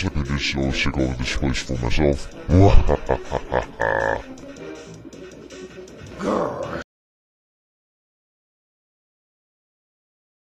I could just uh, take over this place for myself. Grr,